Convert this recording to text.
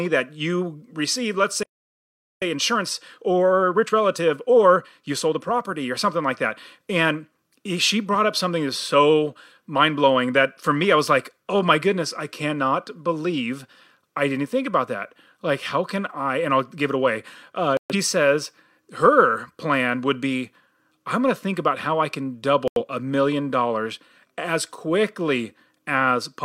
that you receive, let's say insurance or rich relative, or you sold a property or something like that. And she brought up something that's so mind blowing that for me, I was like, oh my goodness, I cannot believe I didn't think about that. Like, how can I? And I'll give it away. Uh, she says her plan would be I'm going to think about how I can double a million dollars as quickly as